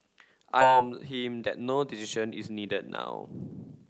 I inform him that no decision is needed now